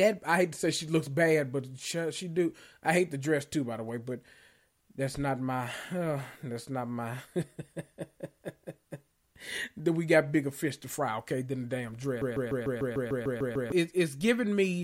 that. I hate to say she looks bad, but she, she do. I hate the dress too, by the way. But that's not my. Uh, that's not my. that we got bigger fish to fry, okay, than the damn dress. it, it's giving me